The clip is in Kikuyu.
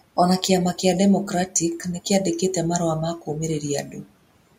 O na kĩama kĩa Democratic nĩ kĩandĩkĩte marũa ma kũmũmĩrĩria andũ.